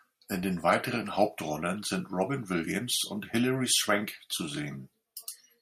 In den weiteren Hauptrollen sind Robin Williams und Hilary Swank zu sehen.